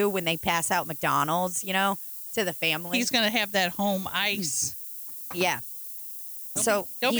when they pass out McDonald's, you know, to the family. He's going to have that home ice. Yeah. Don't so be, don't be